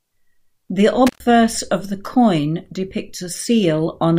The obverse of the coin depicts a seal on